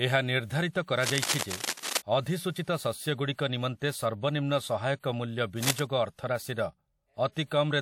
ଏହା ନିର୍ଦ୍ଧାରିତ କରାଯାଇଛି ଯେ ଅଧିସୂଚିତ ଶସ୍ୟଗୁଡ଼ିକ ନିମନ୍ତେ ସର୍ବନିମ୍ନ ସହାୟକ ମୂଲ୍ୟ ବିନିଯୋଗ ଅର୍ଥରାଶିର ଅତିକମ୍ ରେ